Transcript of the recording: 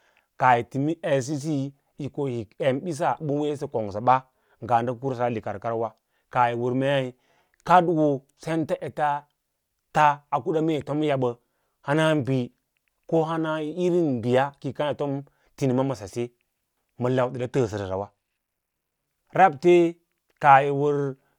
kaah yi limi edsisi koyi hik embisa bans weesa kongsa ba ngaa nda kuraw a likarko wa kaah yiwar mei kadoo senta bets a kuda mee tom yabba hans bi ko hana irin biya kiyi kaayi tom timims ma f-safe ma daada taasora wa tabta kaah yi waarkadod